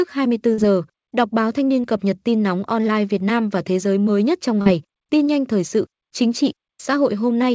tức 24 giờ, đọc báo Thanh niên cập nhật tin nóng online Việt Nam và thế giới mới nhất trong ngày, tin nhanh thời sự, chính trị, xã hội hôm nay,